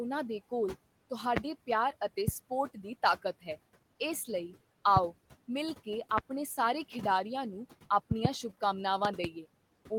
ਉਨ੍ਹਾਂ ਦੇ ਕੋਲ ਤੁਹਾਡੇ ਪਿਆਰ ਅਤੇ ਸੱਪੋਟ ਦੀ ਤਾਕਤ ਹੈ, ਇਸ ਲਈ ਆਓ ਮਿਲ ਕੇ ਆਪਣੇ ਸਾਰੇ ਖਿਡਾਰੀਆਂ ਨੂੰ ਆਪਣੀਆਂ ਸ਼ੁਭਕਾਮਨਾਵਾਂ ਦੇਈਏ,